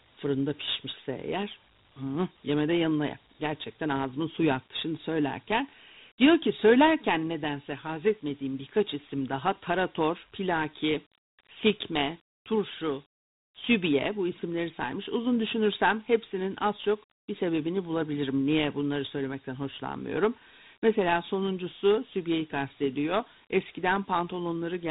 fırında pişmişse eğer hı, yemede yanına yak. Gerçekten ağzımın suyu aktı şimdi söylerken. Diyor ki söylerken nedense haz etmediğim birkaç isim daha tarator, plaki sikme, turşu, sübiye bu isimleri saymış. Uzun düşünürsem hepsinin az çok bir sebebini bulabilirim. Niye bunları söylemekten hoşlanmıyorum. Mesela sonuncusu sübyeyi kastediyor. Eskiden pantolonları